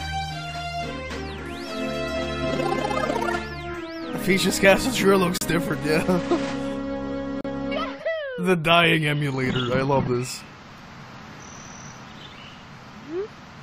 Peach's Castle sure looks different, yeah. the dying emulator, I love this.